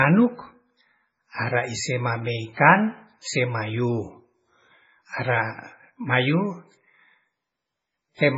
manuk ara ise maikan se mayi ara mayu te